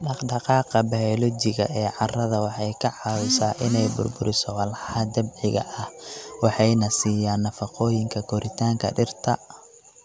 Dhaqdhaqaaqa bayoolojiga ee carrada waxay ka caawisaa inay burburiso walxaha dabiiciga ah waxayna siiyaan nafaqooyinka koritaanka dhirta.